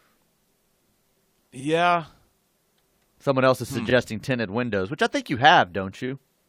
Yeah. Someone else is hmm. suggesting tinted windows, which I think you have, don't you?